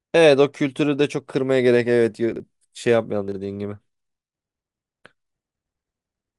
Evet o kültürü de çok kırmaya gerek evet yo- şey yapmayalım dediğin gibi.